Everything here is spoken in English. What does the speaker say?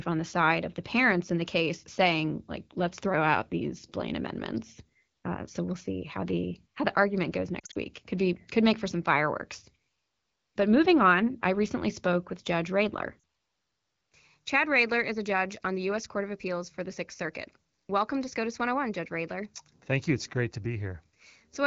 on the side of the parents in the case, saying like, let's throw out these Blaine amendments. Uh, so we'll see how the how the argument goes next week. Could be could make for some fireworks. But moving on, I recently spoke with Judge Readler. Chad Readler is a judge on the U.S. Court of Appeals for the Sixth Circuit. Welcome to SCOTUS 101, Judge Readler. Thank you. It's great to be here. So